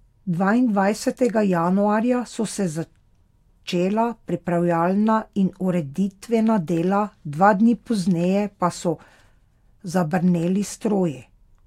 Dvaindvajsetega januarja so se začela pripravljalna in ureditvena dela, dva dni pozneje pa so zabrneli stroji.